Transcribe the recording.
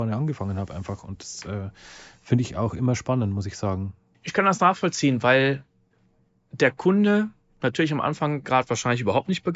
vorne angefangen habe, einfach. Und das äh, finde ich auch immer spannend, muss ich sagen. Ich kann das nachvollziehen, weil der Kunde natürlich am Anfang gerade wahrscheinlich überhaupt nicht